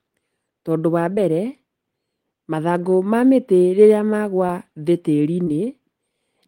tondũ wa mbere, mathangũ ma mĩtĩ rĩrĩa magwa thĩ tĩri-inĩ